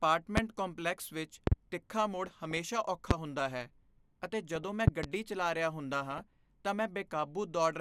apartment complex ਵਿੱਚ ਤਿੱਖਾ ਮੋੜ ਹਮੇਸ਼ਾ ਔਖਾ ਹੁੰਦਾ ਹੈ ਅਤੇ ਜਦੋਂ ਮੈਂ ਗੱਡੀ ਚਲਾ ਰਿਹਾ ਹੁੰਦਾ ਹਾਂ ਤਾਂ ਮੈਂ ਬੇਕਾਬੂ ਦੌੜ